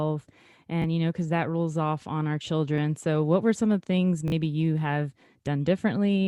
and, you know, because that rolls off on our children. So, what were some of the things maybe you have done differently